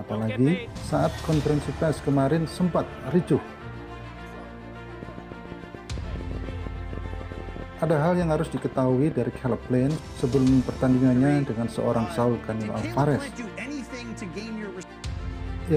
Apalagi saat konferensi pers kemarin sempat ricuh Ada hal yang harus diketahui dari Caleb Plain sebelum pertandingannya dengan seorang Saul Canelo Alvarez. Ya,